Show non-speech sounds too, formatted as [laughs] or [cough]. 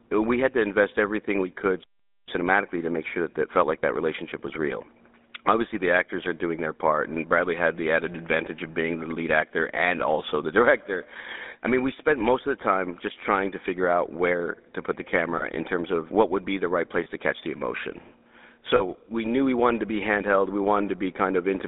We had to invest everything we could cinematically to make sure that it felt like that relationship was real obviously the actors are doing their part and bradley had the added advantage of being the lead actor and also the [laughs] director i mean we spent most of the time just trying to figure out where to put the camera in terms of what would be the right place to catch the emotion so we knew we wanted to be handheld we wanted to be kind of intimate